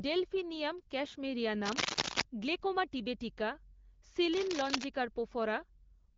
delphinium cashmerianum, Glechoma tibetica, Silene longicarpophora,